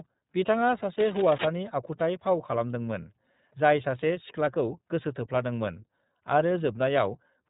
बिथाङा सासे हौवासानि आखुथाय फाव खालामदोंमोन जाय सासे सिख्लाखौ गोसोथोफ्लादोंमोन, आरो जोबनायाव